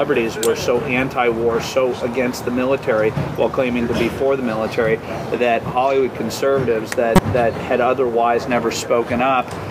celebrities were so anti war, so against the military while claiming to be for the military, that Hollywood conservatives that, that had otherwise never spoken up